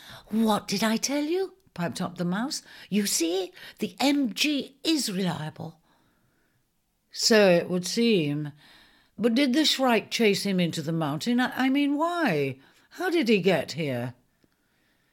What did I tell you? piped up the mouse. You see, the MG is reliable. So it would seem. But did the Shrike chase him into the mountain? I, I mean, why? How did he get here?